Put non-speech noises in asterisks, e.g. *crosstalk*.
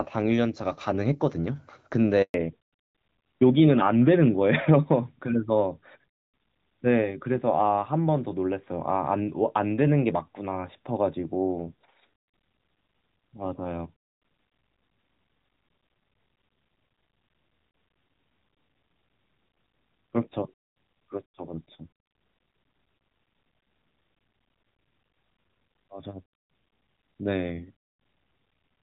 당일 연차가 가능했거든요. 근데 여기는 안 되는 거예요. *laughs* 그래서 네, 그래서 아, 한 번 더 놀랬어요. 아, 안, 어, 안 되는 게 맞구나 싶어가지고. 맞아요. 그렇죠. 그렇죠. 그렇죠. 맞아요. 네.